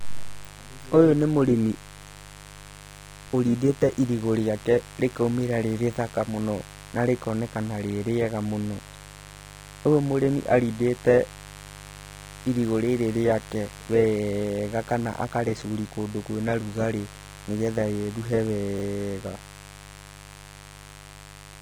Ũyũ nĩ mũrĩmi ũrindĩte irigũ rĩake rĩkaumĩra rĩ rĩthaka mũno, na rikonekana rĩ rĩega mũno. Ũyũ mũrĩmi arindĩte irigũ rĩrĩ rĩake wega kana akarĩcuri kũndũ kwĩna rugarĩ, nĩgetha rĩruhe wega.